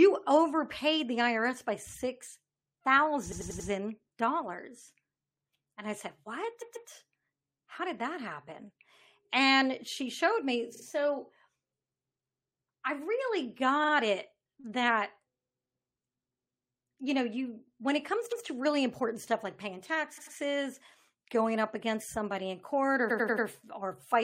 you overpaid the IRS by $6,000. And I said, What? How did that happen? And she showed me. So I really got it that, you know, you, when it comes to really important stuff like paying taxes, going up against somebody in court or or fighting